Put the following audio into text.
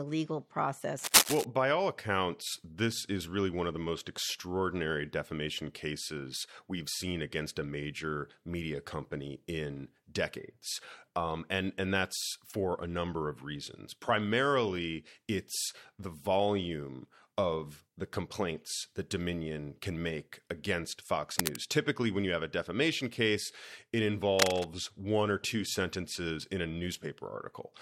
legal process. Well, by all accounts, this is really one of the most extraordinary defamation cases we've seen against a major media company in decades. Um, and, and that's for a number of reasons primarily it's the volume of the complaints that Dominion can make against Fox News. Typically, when you have a defamation case, it involves one or two sentences in a newspaper article